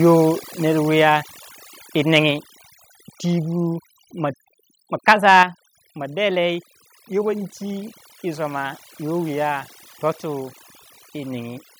yon ner wiy yining twigu ma kasa ma de leu yoh wi twi yi soma yo wuya to twi yiningi